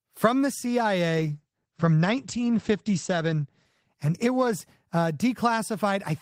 from the CIA from 1957, and it was uh, declassified, I